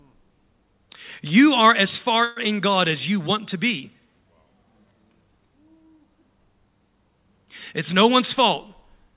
You are as far in God as you want to be. It's no one's fault